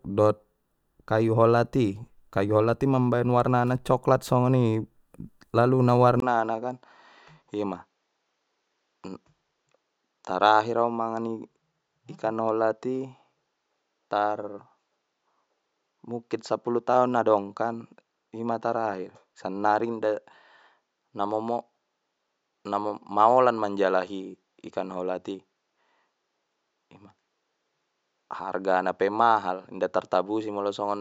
dot kayu hollat i kayu hollat i mambaen warna na coklat songoni laluna warna na kan ima tarakhir au mangan i ikan hollat i tar mukkin sapulu taon adong kan ima tarakhir sannari inda na momo na mo-maolan manjalahi ikan hollat i ima hargana pe mahal inda tartabusi molo songon